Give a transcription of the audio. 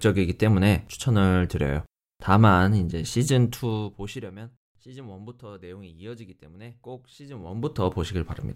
매력적이기 때문에 추천을 드려요. 다만 이제 시즌 2 보시려면 시즌 1부터 내용이 이어지기 때문에 꼭 시즌 1부터 보시길 바랍니다.